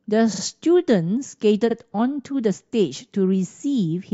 the student skated onto the stage to receive